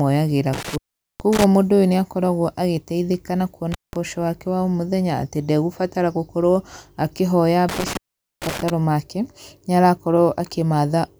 moyagĩra mũndũ ũyũ nĩ akoragwo agĩteithĩka na kuona ũboco wake wa o mũthenya atĩ ndegũbatara gũkorwo akĩhoya make, nĩ arakorwo akĩmatha